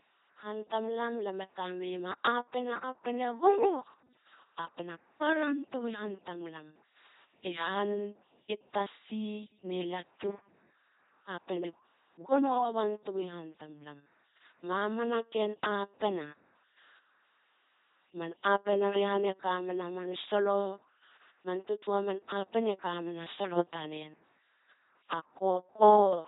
Han tamtam. kameyema. apena. apene gono! Apena paratui han tamtam. i han. i tasi ne i latu. apena gono ovan tui han tamtam. mamana ken apena. Man apena ri e kamena man solo man tutua man apena kamena solo tanen. a koko.